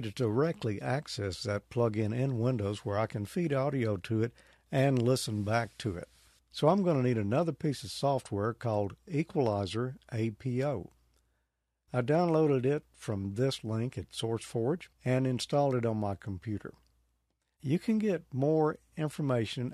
to directly access that plugin in Windows where I can feed audio to it and listen back to it. So I'm going to need another piece of software called Equalizer APO. I downloaded it from this link at SourceForge and installed it on my computer. You can get more information